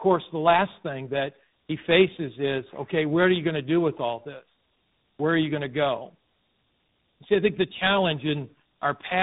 course, the last thing that he faces is okay, where are you going to do with all this? Where are you going to go? See, I think the challenge in our